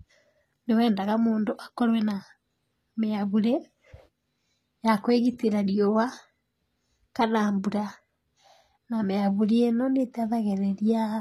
nĩ wendaga mũndũ akorwe na mĩaburĩ, ya kwĩgitĩra riũa kana mbura, na mĩaburi ĩno nĩtethagĩrĩria